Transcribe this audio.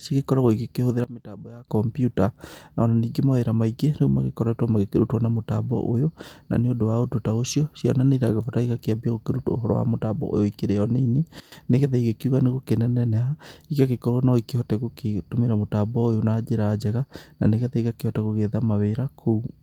cigĩkoragwo igĩkĩhũthĩra mĩbango ya kompyuta ona ningĩ mawĩra maingĩ makoretwo makĩrutwo na mĩtambo ũyũ, na nĩ ũndũ wa ũndũ ta ũcio ciana nĩ ĩragĩbatara ĩgakĩambia kũrutwo ũhoro wa mĩtambo ĩno ikĩrĩ o nini nĩgetha ikĩuga nĩ gũkĩneneha igagĩkorwo no igĩkĩhote gũgĩtũmĩra mĩtambo ũyũ na njĩra njega na nĩgetha igakĩhota gwetha mawĩra kũu